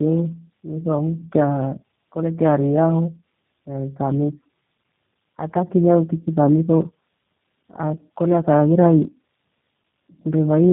kio mitho angu kya kore ni kyanaho kamili hata kinyawi jichiikaa miho kole hakaghira mbeva